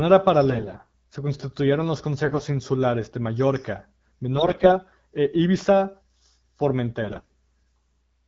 manera paralela, se constituyeron los consejos insulares de Mallorca, Menorca e Ibiza-Formentera.